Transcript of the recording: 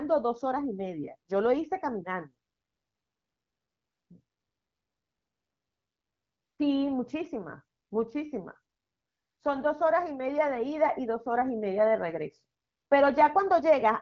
dos horas y media. Yo lo hice caminando. Sí, muchísima, muchísima. Son dos horas y media de ida y dos horas y media de regreso. Pero ya cuando llegas